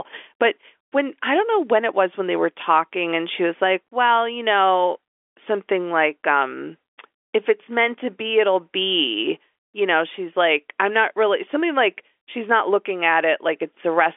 But when I don't know when it was when they were talking and she was like, well, you know, something like um if it's meant to be, it'll be. You know, she's like, I'm not really something like she's not looking at it like it's the rest